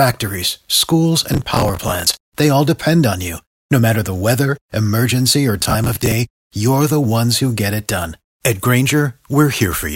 factories, schools and power plants, they all depend on you. No matter the weather, emergency or time of day, you're the ones who get it done. At Granger, we're here for